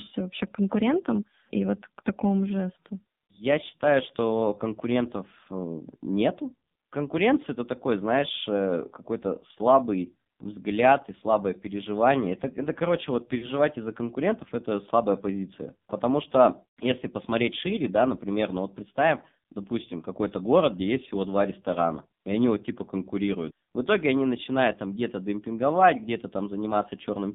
вообще к конкурентам и вот к такому жесту? Я считаю, что конкурентов э, нету. Конкуренция это такой, знаешь, э, какой-то слабый взгляд и слабое переживание. Это, это, короче, вот переживать из-за конкурентов – это слабая позиция. Потому что, если посмотреть шире, да, например, ну вот представим, допустим, какой-то город, где есть всего два ресторана. И они вот типа конкурируют. В итоге они начинают там где-то демпинговать, где-то там заниматься черным